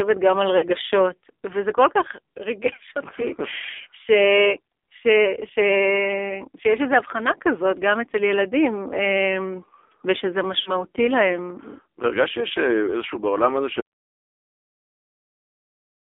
גם על רגשות, וזה כל כך ריגש אותי, ש... ש, ש, שיש איזו הבחנה כזאת גם אצל ילדים, אמ, ושזה משמעותי להם. והרגשתי שיש אה, איזשהו בעולם הזה של